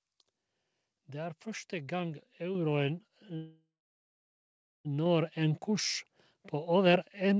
Det er første gang euroen når en kurs på over